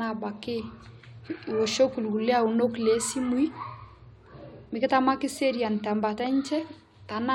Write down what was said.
abaki iwoshokkii lkulie aunok le simui mikitamaki serian te mbata enshe tanaa